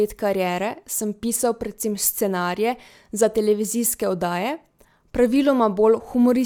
let kariere sem pisal predvsem scenarije za televizijske oddaje, praviloma bolj